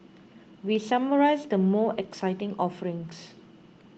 we summarise the more exciting offerings